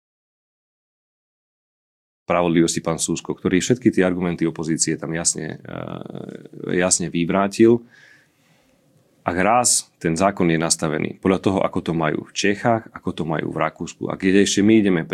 predseda, respektíve minister spravodlivosti pán Súsko, ktorý všetky tie argumenty opozície tam jasne, eh, jasne vyvrátil. Ak raz ten zákon je nastavený podľa toho, ako to majú v Čechách, ako to majú v Rakúsku, a keď ešte my ideme